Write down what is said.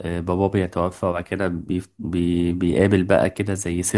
آه، باباه بيتوفى وبعد كده بي بي بيقابل بقى كده زي سر